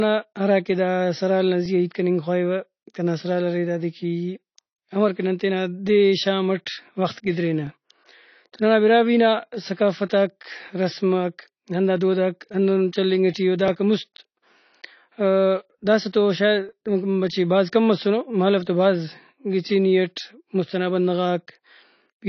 نا ہرا کہ دا سرحال نا زیہا ہیت کننگ خواہوہ کنا سرحال ارے دادے کہ ای امر کہ نن تینا دے ئے شام اٹ وخت گدرینہ تو ننا براہوئی نا ثقافتاک رسماک ہندا دوداک ہندن چلینگ ٹی او داکا مُست داسہ تو شاید مچہ بھاز کم مسنو مہالو تو بھاز گچینی اٹ مُست ئنا بندغاک